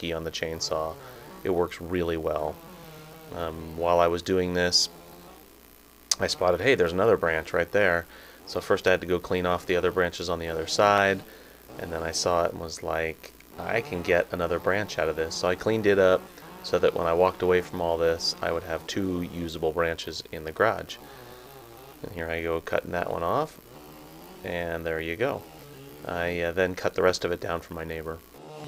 on the chainsaw. It works really well. Um, while I was doing this, I spotted, hey, there's another branch right there. So first I had to go clean off the other branches on the other side, and then I saw it and was like, I can get another branch out of this. So I cleaned it up, so that when I walked away from all this, I would have two usable branches in the garage. And here I go cutting that one off, and there you go. I uh, then cut the rest of it down for my neighbor.